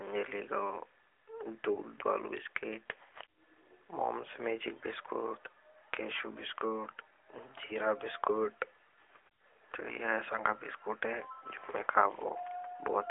पतंजली को दूढ़वालू biscuit. Mom's Magic biscuit cashew biscuit जीरा बिस्कुट तो यह ऐसा का बिस्कुट है जो मैं खाव वह बहुत